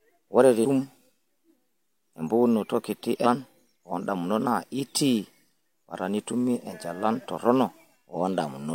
Ore tenitum empukunoto kiti oondamunot naa itii bata nitumie enchalan toronok oondamunto.